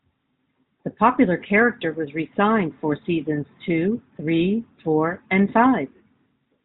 The popular character was re-signed for seasons two, three, four and five.